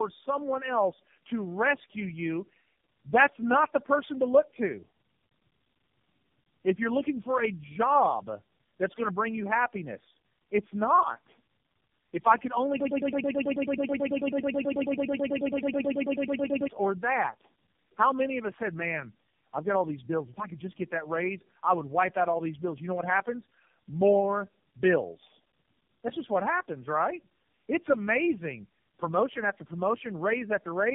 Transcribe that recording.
someone else to rescue you, that's not the person to look to. If you're looking for a job that's going to bring you happiness, it's not. If I could only or that. How many of us said, man, I've got all these bills. If I could just get that raise, I would wipe out all these bills. You know what happens? More bills. That's just what happens, right? It's amazing. Promotion after promotion, raise after raise,